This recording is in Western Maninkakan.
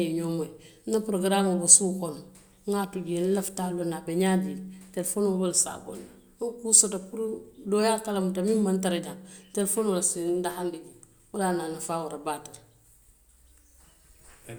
i ye ñoŋ mooyi n na pororgaraamoo be suo kono n ŋa tuu jee le. N lafita a loŋ na a bee ñaadii le. Telefonoo le se a boŋ na niŋ nŋa kuu soto puru doolu se a moyi telefonoo le se n dahandi